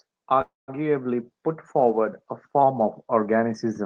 arguably put forward a form of organicism.